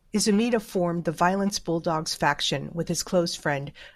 Izumida formed the Violence Bulldogs faction with his close friend,